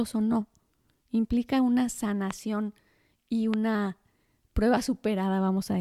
o no, implica una sanación y una prueba superada, vamos a